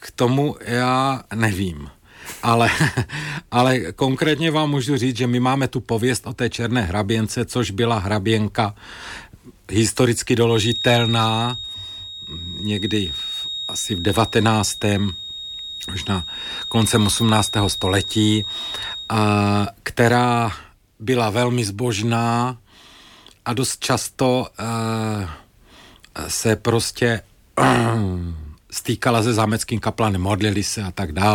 k tomu já nevím. Ale, ale konkrétně vám můžu říct, že my máme tu pověst o té černé hraběnce, což byla hraběnka historicky doložitelná mm, někdy v, asi v 19. možná koncem 18. století, a, eh, která byla velmi zbožná a dost často uh, se prostě uh, stýkala se zámeckým kaplanem, modlili se a tak dále,